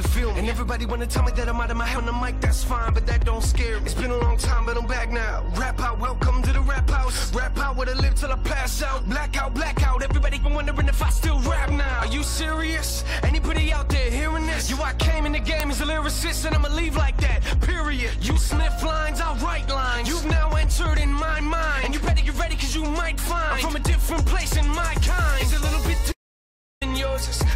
feel me. And everybody wanna tell me that I'm out of my head on the mic, that's fine, but that don't scare me. It's been a long time, but I'm back now. Rap out, welcome to the rap house. Rap out, where lived live till I pass out. Blackout, blackout, everybody keep on wondering if I still rap now. Are you serious? Anybody out there hearing this? You, I came in the game as a lyricist, and I'ma leave like that. different place in my kind. It's a little bit than yours.